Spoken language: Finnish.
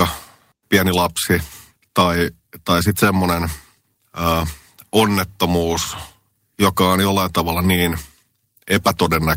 pieni lapsi tai, tai sitten semmoinen äh, onnettomuus, joka on jollain tavalla niin epätodennäköinen